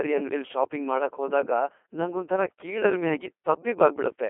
ಅಂಗ್ಡಿಲ್ shopping ಮಾಡಕ್ ಹೋದಾಗ ನಂಗೊಂಥರ ಕೀಳರಿಮೆ ಆಗಿ ತಬ್ಬಿಬ್ಬಾಗ್ಬಿಡತ್ತೆ.